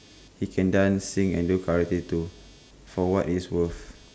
he can dance sing and do karate too for what it's worth